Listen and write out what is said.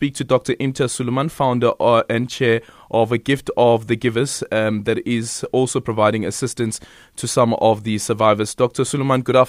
to Dr. Imtiaz Sooliman, founder uh, and chair of a gift of the givers um, that is also providing assistance to some of the survivors. Dr. Sooliman, good